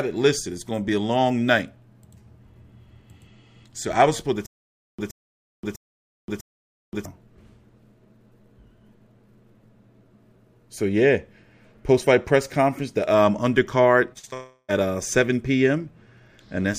it listed. It's going to be a long night. So I was supposed to So yeah, post fight press conference. The um, undercard starts at uh, 7 p.m. and that's